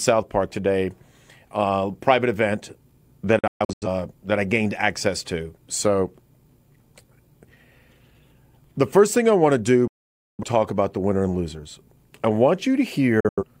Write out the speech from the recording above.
SouthPark today, private event that I was uh, that I gained access to. So the first thing I want to do talk about the winner and losers, I want you to hear,